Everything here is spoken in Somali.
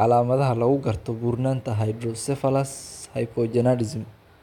calaamadaha lagu garto buurnaanta Hydrocephalus hypogonadism?